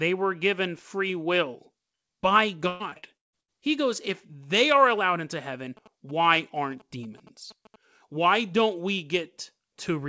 They were given free will by God. He goes, if they are allowed into heaven, why aren't demons? Why don't we get to